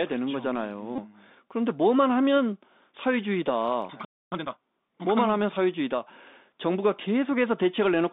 되는 그렇죠. 거잖아요. 음. 음. 그런데 뭐만 하면 사회주의다. 북한된다. 북한. 뭐만 하면 사회주의다. 정부가 계속해서 대책을 내놓고